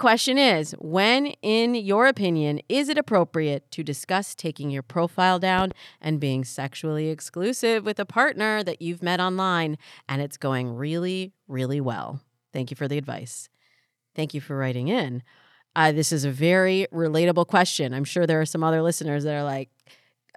question is When, in your opinion, is it appropriate to discuss taking your profile down and being sexually exclusive with a partner that you've met online and it's going really, really well? Thank you for the advice. Thank you for writing in. Uh, this is a very relatable question. I'm sure there are some other listeners that are like,